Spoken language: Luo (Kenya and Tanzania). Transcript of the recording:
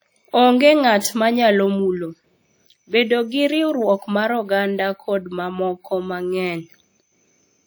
Onge ng’at ma nyalo mulo, bedo gi riwruok mar oganda kod mamoko mang’eny.